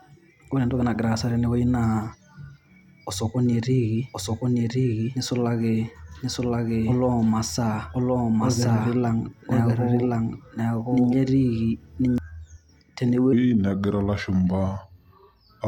Ore entoki nagira aasa tenewueji naa osokoni etiiki, neisulaki oloo masaa orkerreri lang' neeku ninye etiiki tenewueji negira ilashumba